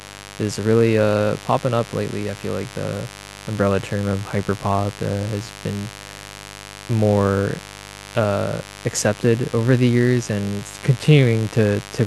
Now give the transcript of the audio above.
is really uh popping up lately. I feel like the umbrella term of hyperpop uh, has been more uh accepted over the years and it's continuing to to